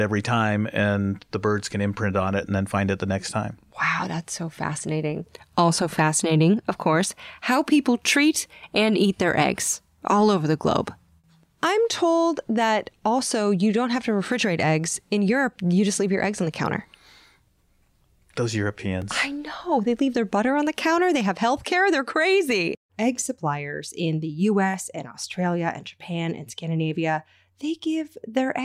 every time and the birds can imprint on it and then find it the next time. Wow, that's so fascinating. Also fascinating, of course, how people treat and eat their eggs all over the globe. I'm told that also you don't have to refrigerate eggs. In Europe, you just leave your eggs on the counter. Those Europeans. I know. They leave their butter on the counter. They have health care. They're crazy. Egg suppliers in the US and Australia and Japan and Scandinavia, they give their